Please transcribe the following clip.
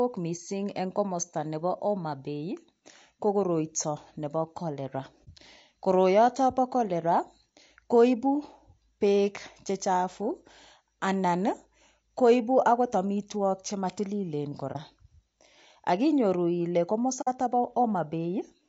mising eng' komosta nebo Homa Bay ko koroito nebo cholera koroyoto bo cholera koibu beek chechafu anan koibu akot omitwok chematililen kora akinyoru ile komosata bo Homa Bay